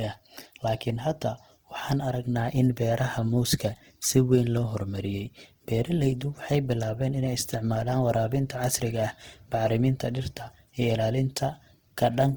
ah. Laakiin hadda, waxaan aragnaa in beeraha muuska si weyn loo horumariyay. Beeraleydu waxay bilaabeen inay isticmaalaan waraabinta casriga ah, bacriminta dhirta, iyo ilaalinta ka dhanka